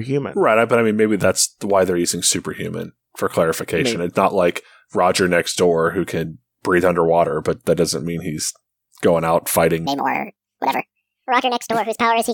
superhuman, right? But I mean, maybe that's why they're using superhuman for clarification. Maybe. It's not like Roger next door who can breathe underwater, but that doesn't mean he's going out fighting Namor or whatever. Roger next door, whose power is he